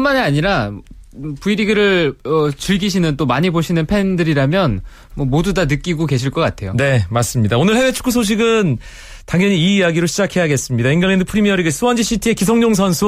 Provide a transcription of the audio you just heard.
아니라 V리그를 어, 즐기시는 또 많이 보시는 팬들이라면 뭐 모두 다 느끼고 계실 것 같아요. 네, 맞습니다. 오늘 해외 축구 소식은 당연히 이 이야기로 시작해야겠습니다. 잉글랜드 프리미어리그 스완지 시티의 기성용 선수